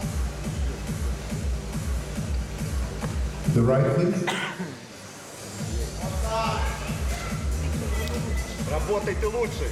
The right, please. Работай ты лучше.